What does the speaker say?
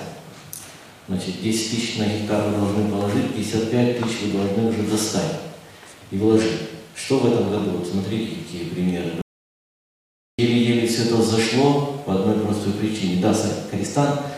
Значит, 10 тысяч на гектар вы должны положить, 55 тысяч вы должны уже достать и вложить. Что в этом году? Вот смотрите, какие примеры, Еле-еле все это зашло по одной простой причине. Да, Кыргызстан